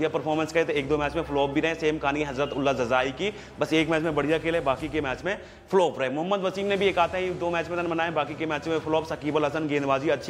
performance करे तो एक दो मैच में फ्लॉप भी रहे सेम कहानी हजरत उल्ला जजाई की बस एक मैच में बढ़िया खेले बाकी के मैच में फ्लॉप रहे मोहम्मद वसीम ने भी एक आता है दो मैच में रन बनाए बाकी के मैच में फ्लॉप सकीबल हसन गेंदबाजी अच्छी